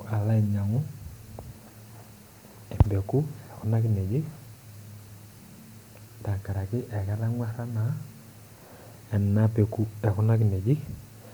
alo ainyiang'u empeku ekuna kinejik ankarake aketang'uarra naa ena peku ekuna kinejik